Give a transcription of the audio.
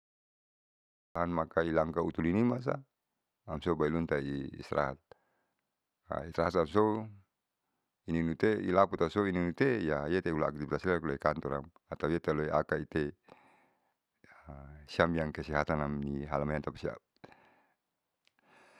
taalahan makailangka utulinimasa amsou bailontai israhat israhamamsou ininute ilaoutasou ininute iyayete aktipitasen ulaikantoram ataitaloiakaite siam yang kesehatanam ni halamaian tapasiam.